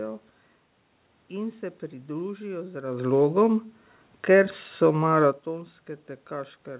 in se pridružijo z razlogom, ker so maratonske tekaške